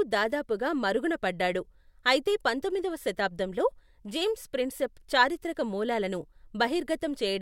దాదాపుగా మరుగునపడ్డాడు, అయితే పంతొమ్మిదవ శతాబ్దంలో, జేమ్స్ ప్రిన్సెప్ చారిత్రక మూలాలను బహిర్గతం